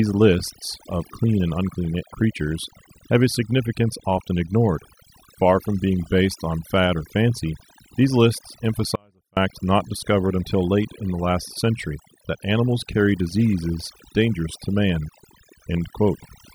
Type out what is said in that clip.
lists of clean and unclean creatures have a significance often ignored. Far from being based on fad or fancy, these lists emphasize fact not discovered until late in the last century that animals carry diseases dangerous to man. Quote,